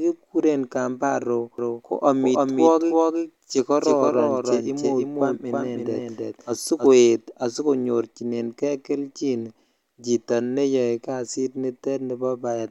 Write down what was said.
nekikuren kambaro ko amitwokik chekororon cheimuch kwaam inendet asikoet asikonyorchinenge kelchin chito neyoe kasit nitet nibo baetab